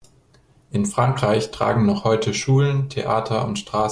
In Frankreich tragen noch heute Schulen, Theater und Straßen